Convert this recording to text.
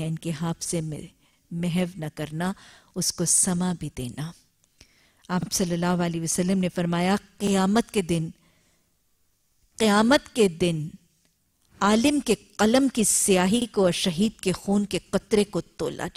ان کے حافظے میں محو نہ کرنا اس کو سما بھی دینا آپ صلی اللہ علیہ وسلم نے فرمایا قیامت کے دن قیامت کے دن عالم کے قلم کی سیاہی کو اور شہید کے خون کے قطرے کو تولا